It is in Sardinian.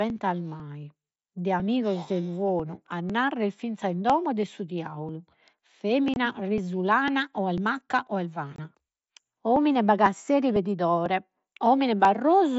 pentas mai, de amigos est bonu, a narrer finzas in domo de su diaulu. Femina risulana o est macca o est vana, omine bagasseri, pedidore omine barrosu